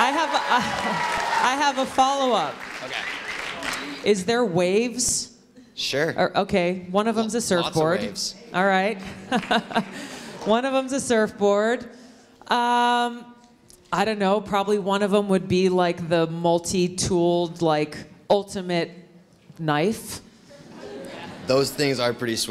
I have a, I have a follow up. Okay. Is there waves? Sure. Or, okay. One of them's a surfboard. Lots of waves. All right. one of them's a surfboard. Um, I don't know. Probably one of them would be like the multi-tooled, like ultimate knife. Those things are pretty